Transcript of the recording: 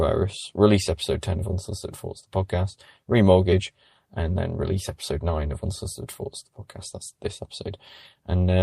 coronavirus, release episode 10 of Unsolicited Thoughts, the podcast, remortgage, and then release episode 9 of Unsolicited Thoughts, the podcast. That's this episode. And uh,